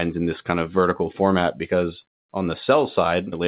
in this kind of vertical format because on the sell side,